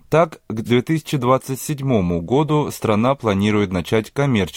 Так, к 2027 году страна планирует начать коммерческую